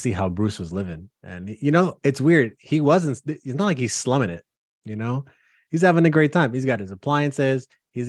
see how Bruce was living, and you know it's weird. He wasn't. It's not like he's slumming it. You know, he's having a great time. He's got his appliances. He's